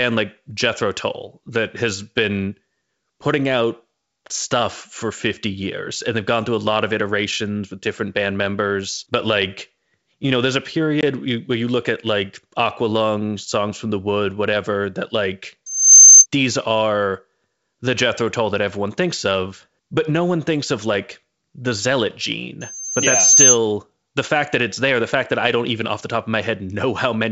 band like Jethro Tull that has been putting out stuff for 50 years and they've gone through a lot of iterations with different band members, but like you know, there's a period where you look at like Aqualung, Songs from the Wood, whatever, that like these are the Jethro Tull that everyone thinks of, but no one thinks of like the zealot gene. But yeah. that's still the fact that it's there, the fact that I don't even off the top of my head know how many